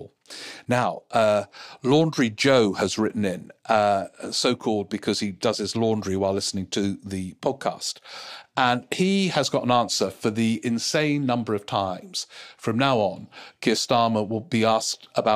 Now, uh, Laundry Joe has written in, uh, so called because he does his laundry while listening to the podcast. And he has got an answer for the insane number of times from now on Keir Starmer will be asked about